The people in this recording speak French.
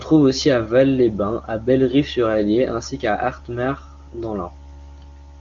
trouve aussi à Vals-les-Bains, à Bellerive-sur-Allier ainsi qu'à Artemare dans l'Ain.